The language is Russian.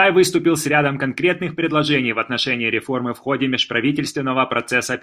выступит с рядом конкретных предложений в отношении реформы в ходе межправительственного процесса